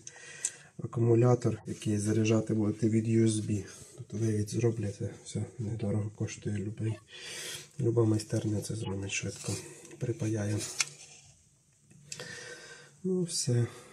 акумулятор, який заряджати будете від USB. Тобто ви від зробляєте, все недорого коштує любий. Люба майстерня це зробить швидко. Припаяє. Ну, все.